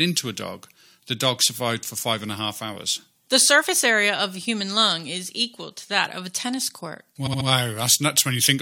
into a dog. The dog survived for five and a half hours. The surface area of a human lung is equal to that of a tennis court. Wow, that's nuts when you think